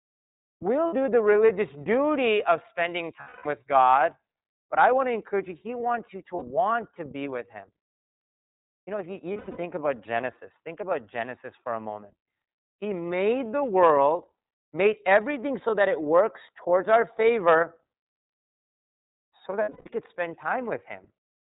We'll do the religious duty of spending time with God, but I want to encourage you, He wants you to want to be with Him. You know, if you even think about Genesis, think about Genesis for a moment. He made the world, made everything so that it works towards our favor, so that we could spend time with him.